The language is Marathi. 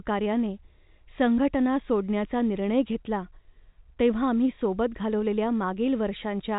सहकाऱ्याने संघटना सोडण्याचा निर्णय घेतला तेव्हा आम्ही सोबत घालवलेल्या मागील वर्षांच्या